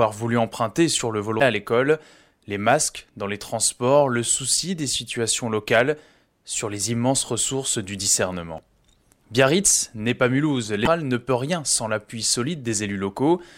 voulu emprunter sur le volontariat à l'école, les masques dans les transports, le souci des situations locales, sur les immenses ressources du discernement. Biarritz n'est pas Mulhouse, l'État central ne peut rien sans l'appui solide des élus locaux.